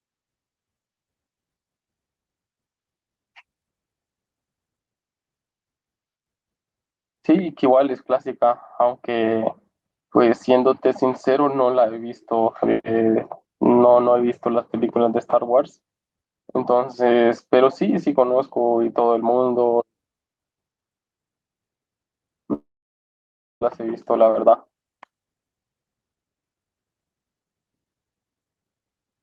Sí, que igual es clásica, aunque pues siéndote sincero, no la he visto, eh, no, no he visto las películas de Star Wars, entonces, pero sí, sí conozco y todo el mundo, las he visto, la verdad.